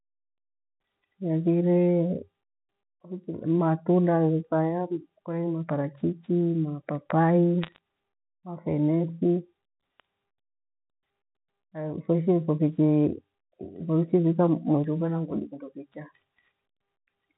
haghire matunda ghe zayabi, kule maparachichi, mapapai, mafenesi fuoishishe fofishi fika mweri uiva nai kindokicha.